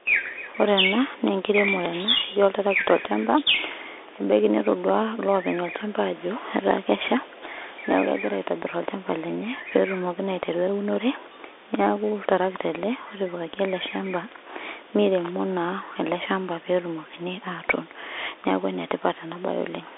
Ore ena nenkiremore ena. Etii oltarakita olchamba, nebaki netodua ilopeny olchamba ajo etaa kesha, neeku kegira aitobir olchamba lenye petumoki naa aiteru eunore, neeku oltarakita ele, otipikaki ele shamba miremo naa ele shamba petumokini atuun. Neeku enetipat enabae oleng.